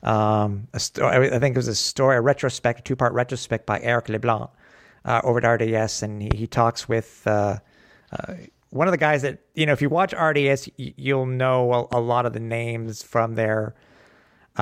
Um, a story, I think it was a story, a retrospect, a two part retrospect by Eric LeBlanc uh, over at RDS, and he, he talks with. Uh, uh, one of the guys that you know if you watch rds you'll know a, lot of the names from their